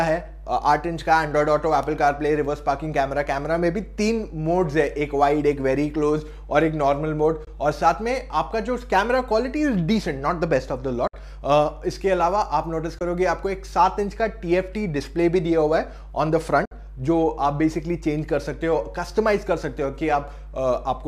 है आठ इंच का Android Auto Apple CarPlay reverse parking camera camera में भी तीन मोड्स है एक वाइड एक वेरी क्लोज और एक नॉर्मल मोड और साथ में आपका जो camera quality is decent not the best of the lot इसके अलावा आप नोटिस करोगे आपको एक सात इंच का टी डिस्प्ले भी दिया हुआ है ऑन द फ्रंट जो आप बेसिकली चेंज कर सकते हो कस्टमाइज कर सकते हो कि आप आपको